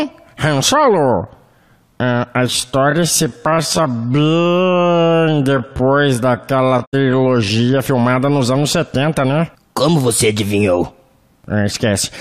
Han Solo. Ah, a história se passa bem depois daquela trilogia filmada nos anos 70, né? Como você adivinhou? Ah, esquece.